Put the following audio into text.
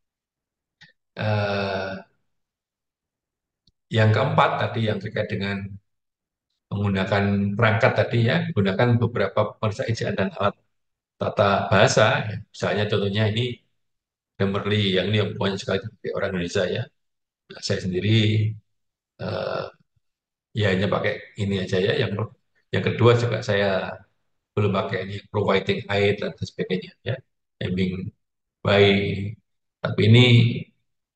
eh, yang keempat tadi yang terkait dengan menggunakan perangkat tadi ya, gunakan beberapa pemeriksa ejaan dan alat tata bahasa. Ya. Misalnya contohnya ini Grammarly yang ini yang banyak sekali orang Indonesia ya saya sendiri uh, ya hanya pakai ini aja ya. Yang yang kedua juga saya belum pakai ini providing aid dan sebagainya ya. Having by tapi ini